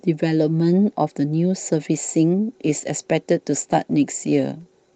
development of the new surfacing is expected to start next year